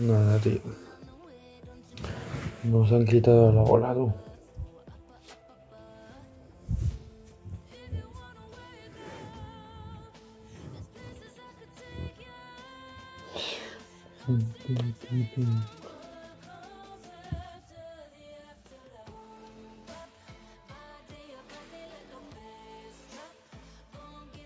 Nada, tío. Nos han quitado la bola, tú.